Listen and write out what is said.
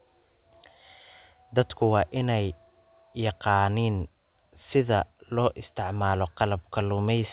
Dadku waa inay yaqaaniin sida loo isticmaalo qalab kalluumaysi